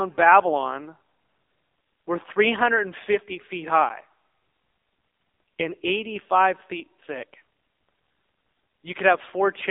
Babylon were 350 feet high and 85 feet thick. You could have four